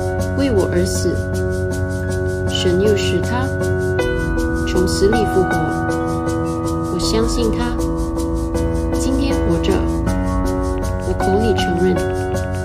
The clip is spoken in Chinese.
为我而死。神又使他从死里复活。我相信他今天活着。我口里承认，